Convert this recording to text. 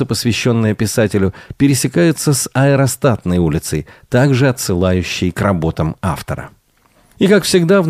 посвященная писателю, пересекается с Аэростатной улицей, также отсылающей к работам автора. И, как всегда, в